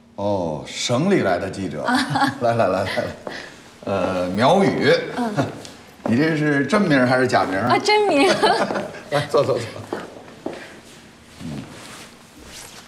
哦，省里来的记者，来来来来。呃，苗雨，你这是真名还是假名啊？真名。来，坐坐坐。